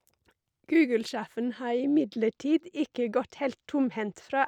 Google-sjefen har imidlertid ikke gått helt tomhendt fra